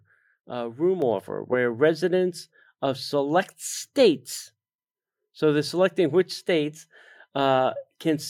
uh, room offer, where residents of select states, so they're selecting which states, uh, can